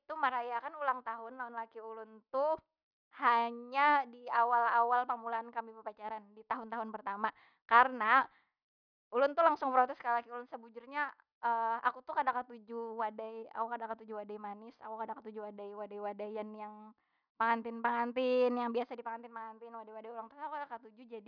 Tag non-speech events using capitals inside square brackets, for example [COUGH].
marayakan ulang tahun lawan laki ulun tuh hanya di awal awal pamulaan kami bapacaran, di tahun tahun pertama. Karena ulun tu langsung protes ka laki ulun, sebujurnya [HESITATION] aku tu kada katuju wadai, aku kada katuju wadai manis, aku kada katuju wadai- wadai- wadaian yang pangantin pangantin yang biasa di pangantin pangantin, wadai wadai ulang tahun tu aku kada katuju. Jadi